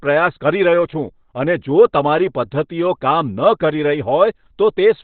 પ્રયાસ કરી રહ્યો છું અને જો તમારી પદ્ધતિઓ કામ ન કરી રહી હોય તો તે